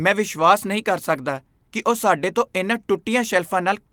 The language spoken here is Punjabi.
ਮੈਂ ਵਿਸ਼ਵਾਸ ਨਹੀਂ ਕਰ ਸਕਦਾ ਕਿ ਉਹ ਸਾਡੇ ਤੋਂ ਇਨ੍ਹਾਂ ਟੁੱਟੀਆਂ ਸ਼ੈਲਫਾਂ ਨਾਲ